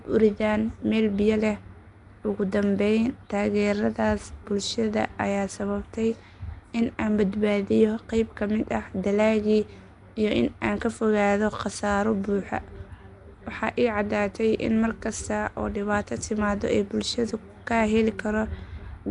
u ridaan meel biyo leh. Ugu dambayn taageeradaas bulshada ayaa sababtay in aan badbaadiyo qeyb ka mid ah dalaggii iyo in aan ka fogaado khasaaro buuxa. Waxaa ii caddaatay in markasta oo dhibaato timaado aan bulshada ka heli karo